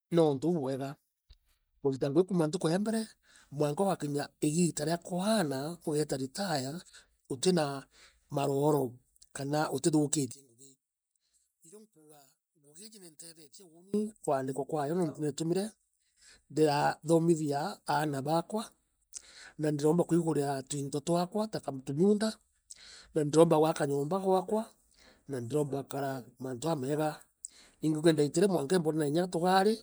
No ontu bubuega kurita ngugi kuuma ntuku ya mbene mwaka ugakinya igita ria kwaana ugeeta ritaya utina marooro kana utithukitie ngugi irio nkuuga ngugi iiji niintethetie uuni kwaandikwa kwayo nuntu nietumire ndira thomithia aana baakwa na ndiroomba kwigurira twinto twakwa ta tumuunda na ndiroomba gwako nyomba gwaakua na ndiroombaukara maantu aamega ngugi ndaitire embonera inya tugari